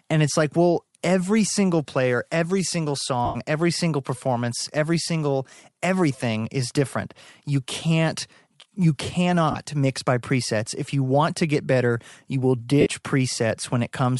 and it's like, well, every single player, every single song, every single performance, every single everything is different. You can't you cannot mix by presets. If you want to get better, you will ditch presets when it comes